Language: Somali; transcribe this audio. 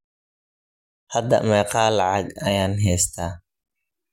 Hada meqa lacag ayan hesta.